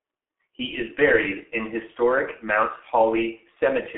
He is buried in historic Mount Holly Cemetery